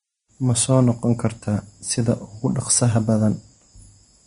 Ma soo noqon kartaa sida ugu dhakhsaha badan?